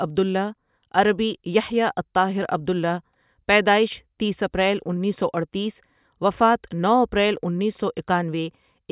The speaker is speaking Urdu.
عبد اللہ عربی يحيى الطاهر عبد الله پیدائش تیس اپریل انیس سو اڈتیس وفات نو اپریل انیس سو اکانوے